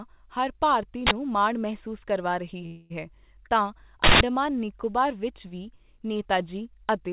ਹਰ ਭਾਰਤੀ ਨੂੰ ਮਾਣ ਮਹਿਸੂਸ ਕਰਵਾ ਰਹੀ ਹੈ, ਤਾਂ ਅੰਡਮਾਨ ਨਿਕੋਬਾਰ ਵਿੱਚ ਵੀ ਨੇਤਾਜੀ ਅਤੇ